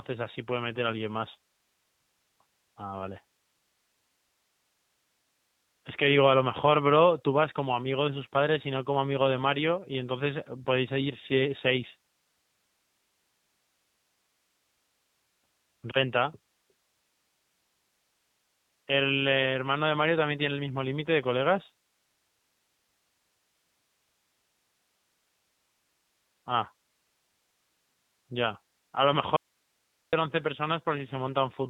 así puede meter a alguien más. Ah, vale. Es que digo, a lo mejor, bro, tú vas como amigo de sus padres y no como amigo de Mario, y entonces eh, podéis ir sie- seis. Renta. ¿El eh, hermano de Mario también tiene el mismo límite de colegas? Ah, ya. A lo mejor 11 personas por si se monta un